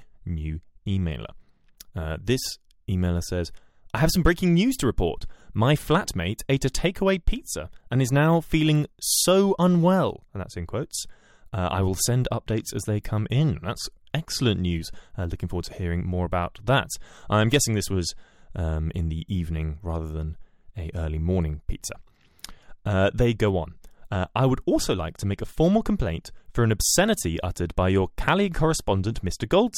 new emailer." Uh, this Emailer says, I have some breaking news to report. My flatmate ate a takeaway pizza and is now feeling so unwell. And that's in quotes. Uh, I will send updates as they come in. That's excellent news. Uh, looking forward to hearing more about that. I'm guessing this was um, in the evening rather than a early morning pizza. Uh, they go on. Uh, I would also like to make a formal complaint for an obscenity uttered by your Cali correspondent, Mr.